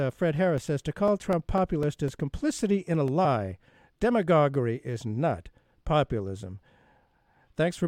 uh, Fred Harris says, to call Trump populist is complicity in a lie. Demagoguery is not populism. Thanks for